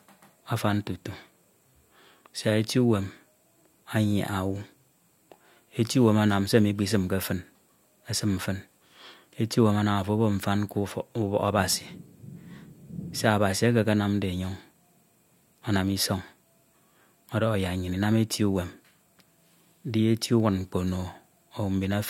afan tutu, siak eti uwem anyaña owu, eti uwen anam se mikpisimke fin esin, eti uwen anam afo obo mfan k’yfọk ubọk Abasi, siak Abasi eke akanamde enyon̄ anam isọñ ọdọhọd yak nnyin edu eti uwem. Di eti uwud mkpo no mbin